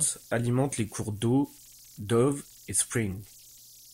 alimentent les cours d'eau Dove et Spring.